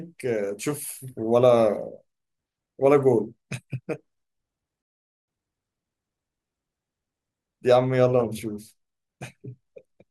آه، تشوف ولا ولا جول يا عم يلا نشوف